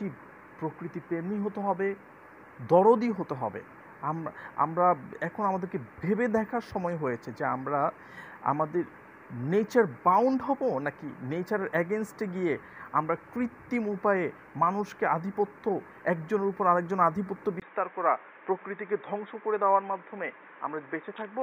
প্রকৃতি প্রেমী হতে হবে দরদি হতে হবে আমরা আমরা এখন আমাদেরকে ভেবে দেখার সময় হয়েছে যে আমরা আমাদের নেচার বাউন্ড হব নাকি নেচারের অ্যাগেনস্টে গিয়ে আমরা কৃত্রিম উপায়ে মানুষকে আধিপত্য একজনের উপর আরেকজন আধিপত্য বিস্তার করা প্রকৃতিকে ধ্বংস করে দেওয়ার মাধ্যমে আমরা বেঁচে থাকব